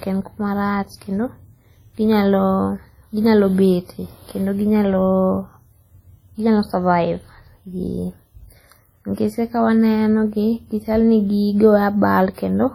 kumarach kendo ginyalo bete kendo ginyalo survive gi nikech kawanenogi chalni gigoyo abal kendo